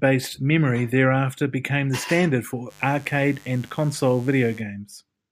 memory thereafter became the standard for arcade and console video games.